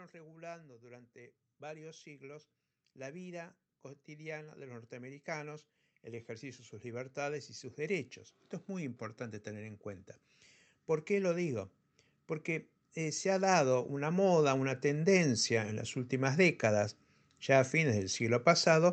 regulando durante varios siglos la vida cotidiana de los norteamericanos, el ejercicio de sus libertades y sus derechos. Esto es muy importante tener en cuenta. ¿Por qué lo digo? Porque eh, se ha dado una moda, una tendencia en las últimas décadas, ya a fines del siglo pasado,